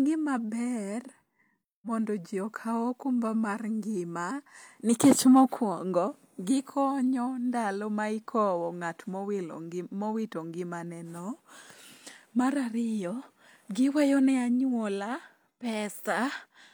gimaber mondo ji okaw okumba mar ngima nikech mokwongo gikonyo ndalo ma ikowo ng'at mowito ngimaneno. Mar ariyo, giweyo ne anyuola pesa